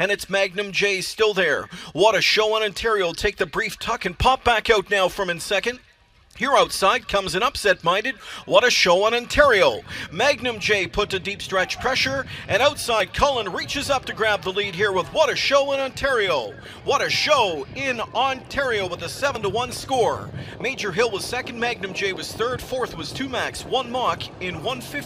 And it's Magnum J still there. What a show on Ontario. Take the brief tuck and pop back out now from in second. Here outside comes an upset-minded What a Show on Ontario. Magnum J put to deep stretch pressure, and outside Cullen reaches up to grab the lead here with What a Show in Ontario. What a Show in Ontario with a 7-1 score. Major Hill was second, Magnum J was third, fourth was 2 Max, 1 Mach in